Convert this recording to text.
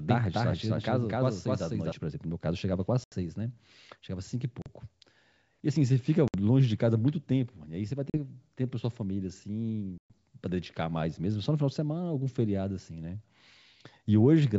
bem tarde, sei lá, chega em casa quase seis da noite, por exemplo. No meu caso, eu chegava quase seis, né? Chegava cinco e pouco. E assim, você fica longe de casa muito tempo, mano. E aí você vai ter tempo pra sua família, assim, pra dedicar mais mesmo. Só no final de semana, algum feriado, assim, né? E hoje,